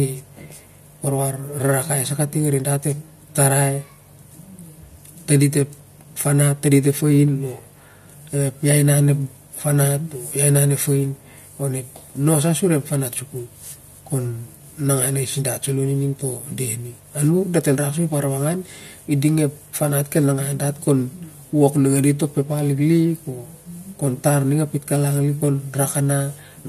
ep warwar rarakai sa kating arin dat ep tari tandit ep fanat o tandit ep fain ep lai na ep nat, iainan ep fain nos sa sur ep fanat sukul nai gan ais dat salo on i to deh ning an mur dat el rak sep arnangau ap iding ep fanat ning kel angan dat ou i ning to pepa liklik o kon tar ning a pikalang lik kon rakana na